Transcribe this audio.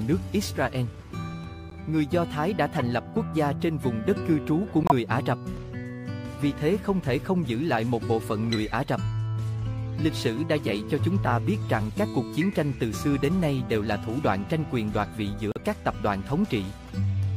nước Israel. Người Do Thái đã thành lập quốc gia trên vùng đất cư trú của người Ả Rập. Vì thế không thể không giữ lại một bộ phận người Ả Rập. Lịch sử đã dạy cho chúng ta biết rằng các cuộc chiến tranh từ xưa đến nay đều là thủ đoạn tranh quyền đoạt vị giữa các tập đoàn thống trị.